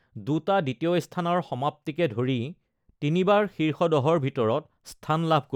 দুটা দ্বিতীয় স্থানৰ সমাপ্তিকে ধৰি তিনিবাৰ শীৰ্ষ দহৰ ভিতৰত স্থান লাভ